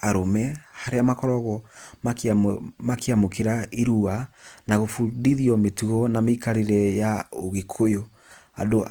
arũme harĩa makoragwo makĩamũkĩra irua, na gũbundithio mĩtugo na mĩikarĩre ya ũgĩkũyũ . Andũ